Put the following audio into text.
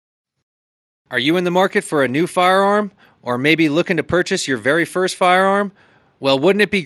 Are you in the market for a new firearm, or maybe looking to purchase your very first firearm? Well, wouldn't it be